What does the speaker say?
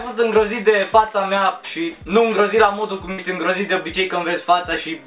fost îngrozit de fața mea și nu îngrozit la modul cum ești îngrozit de obicei când vezi fața și